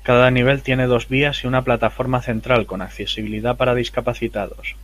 Cada nivel tiene dos vías y una plataforma central, con accesibilidad para discapacitados.